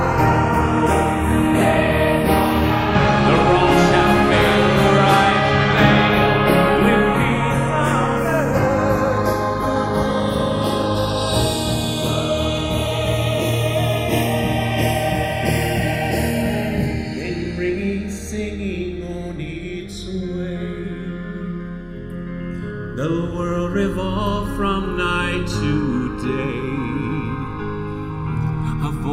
The world revolved from night to day. A